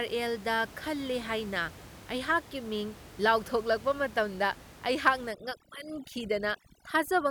ꯄꯤ.ꯑꯥꯔ.ꯑꯦꯜ.ꯗ ꯈꯜꯂꯦ ꯍꯥꯏꯅ ꯑꯩꯍꯥꯛꯀꯤ ꯃꯤꯡ ꯂꯥꯎꯊꯣꯛꯂꯛꯄ ꯃꯇꯝꯗ ꯑꯩꯍꯥꯛꯅ ꯉꯛꯃꯟꯈꯤꯗꯅ ꯊꯥꯖꯕ